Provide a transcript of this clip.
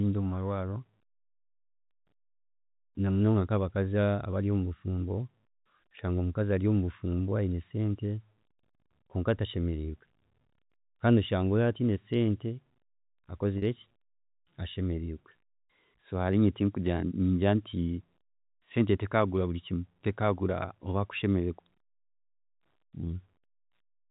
bingi omwiirwaariro namunonga nkabakazi abari omubufumbo, kushanga omukazi ari omubufumbo ayine sente kwonka atashemeriirwe kandi oshanga oriya atiine sente kwonka akozire ki, ashemeriirwe so nkanye ningira nti sente tekagura buri kimwe, tekagura okushemererwa.